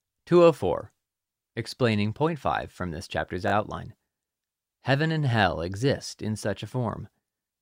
204. Explaining point 5 from this chapter's outline. Heaven and hell exist in such a form.